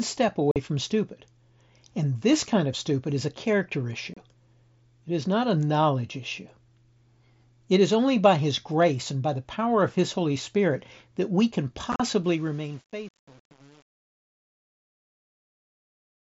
step away from stupid, and this kind of stupid is a character issue. It is not a knowledge issue. It is only by His grace and by the power of His Holy Spirit that we can possibly remain faithful to the end. Don't take that for